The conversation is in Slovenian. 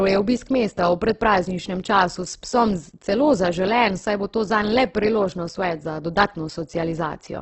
je obisk mesta v predprazničnem času s psom celo zaželen, saj bo to zanj le priložnost več za dodatno socializacijo.